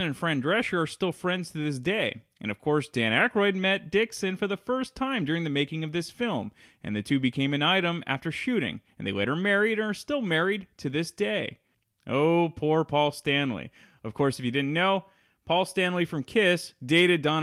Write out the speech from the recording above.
and Fran Drescher are still friends to this day. And of course, Dan Aykroyd met Dixon for the first time during the making of this film, and the two became an item after shooting, and they later married and are still married to this day. Oh, poor Paul Stanley. Of course, if you didn't know, Paul Stanley from Kiss dated Donna